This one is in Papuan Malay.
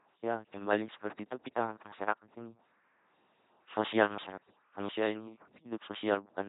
ya kembali seperti itu kita masyarakat ini sosial masyarakat, manusia ini hidup sosial bukan